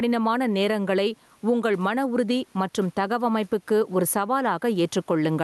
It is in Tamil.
கடினமான நேரங்களை உங்கள் மன உறுதி மற்றும் தகவமைப்புக்கு ஒரு சவாலாக ஏற்றுக்கொள்ளுங்கள்.